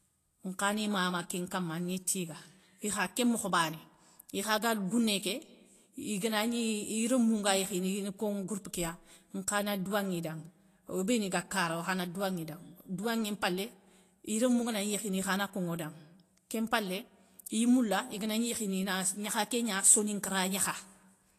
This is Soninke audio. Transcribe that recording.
nkhani mama kén nkama ni tiga. Ikha kén mokho bané, ikha ga gouné ké iganagni i romou nga yékhini ini konŋwo groupe kéya nkha na douwanŋi danŋa, obéni ga kara okhana douwanŋi danŋa. Douwanŋé mpalé iromou nganagni yékhini ikhana konŋwou odanŋa. Kén mpalé iy moula iganagni yékhini ina gnakha kégna soninkara gnakha.